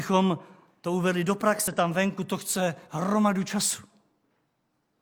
abychom to uvedli do praxe tam venku, to chce hromadu času.